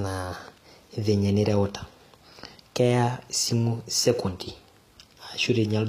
vile nireuta keya esimu sekondi arashu